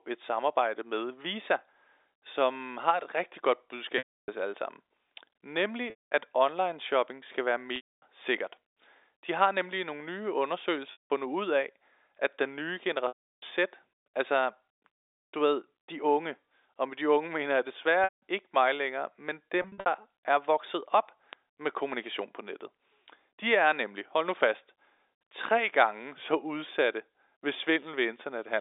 et samarbejde med Visa, som har et rigtig godt budskab os alle sammen. Nemlig, at online shopping skal være mere sikkert. De har nemlig nogle nye undersøgelser fundet ud af, at den nye generation Z, altså du ved, de unge, og med de unge mener jeg desværre ikke mig længere, men dem, der er vokset op med kommunikation på nettet. De er nemlig, hold nu fast, tre gange så udsatte ved svindel ved internethandel